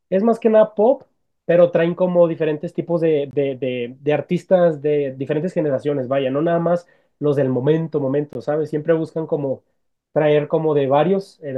es más que nada pop, pero traen como diferentes tipos de, de, de, de artistas de diferentes generaciones, vaya, no nada más los del momento, momento, ¿sabes? Siempre buscan como traer como de varios, eh, de